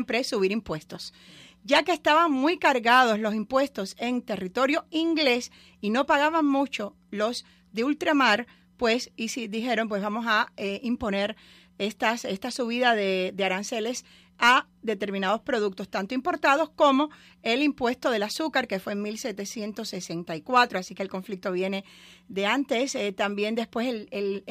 siempre es subir impuestos. Ya que estaban muy cargados los impuestos en territorio inglés y no pagaban mucho los de ultramar, pues y si dijeron, pues vamos a eh, imponer estas, esta subida de aranceles a determinados productos, tanto importados como el impuesto del azúcar, que fue en 1764, así que el conflicto viene de antes. Eh, también después